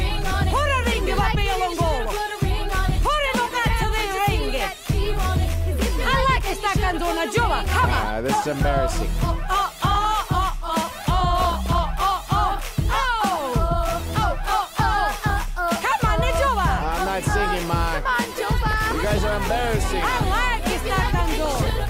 Jova, come on. Uh, this is embarrassing. Oh, oh, oh. Not singing, Ma. You guys are embarrassing. I like it, Tango.